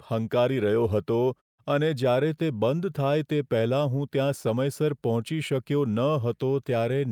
હંકારી રહ્યો હતો અને જ્યારે તે બંધ થાય તે પહેલાં હું ત્યાં સમયસર પહોંચી શક્યો ન હતો ત્યારે